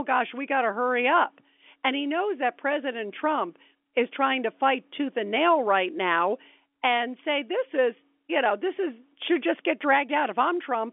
gosh, we got to hurry up. And he knows that President Trump is trying to fight tooth and nail right now and say this is you know this is should just get dragged out if i'm trump